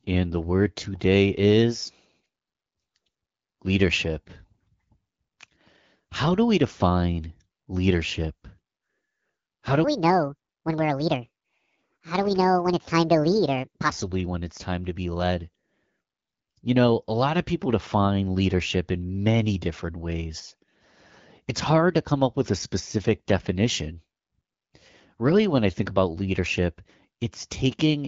And the word today is leadership. How do we define leadership? How do we know when we're a leader? How do we know when it's time to lead or possibly when it's time to be led? You know, a lot of people define leadership in many different ways. It's hard to come up with a specific definition. Really, when I think about leadership, it's taking